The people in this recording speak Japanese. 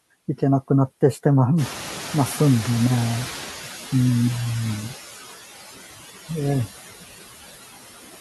行けなくなってしてま、ますんでね。うん。ええ、